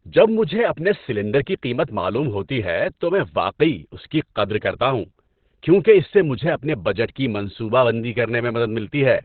جب مجھے اپنے سلنڈر کی قیمت معلوم ہوتی ہے تو میں واقعی اس کی قدر کرتا ہوں کیونکہ اس سے مجھے اپنے بجٹ کی منصوبہ بندی کرنے میں مدد ملتی ہے۔